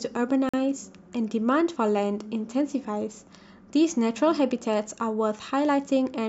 to urbanise and demand for land intensifies these natural habitats are worth highlighting and